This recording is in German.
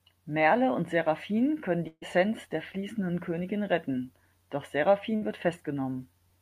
Merle und Serafin können die Essenz der fließenden Königin retten, doch Serafin wird festgenommen.